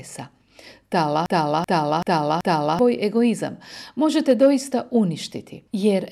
Ta laž tvoj egoizam, možete doista uništiti, jer